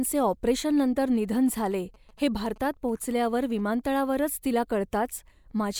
ऑपरेशननंतर निधन झाले हे भारतात पोचल्यावर विमानतळावरच तिला कळताच माझी